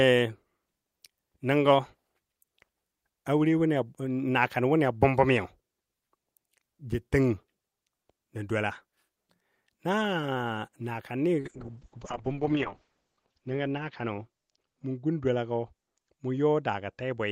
nəngɔ auren wʊnɨ nakan wʊnɨ a bʊmbʊmi ji təng nə dwala, na nakanni a bʊmbʊmi nəngɔ nakanɔ mʊ gun dwalagɔ mʊ yɔ a daagɔ tɛbwei,